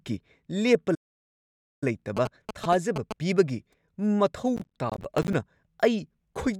ꯂꯦꯞꯄ ꯂꯩꯇꯕ ꯊꯥꯖꯕ ꯄꯤꯕꯒꯤ ꯃꯊꯧ ꯇꯥꯕ ꯑꯗꯨꯅ ꯑꯩ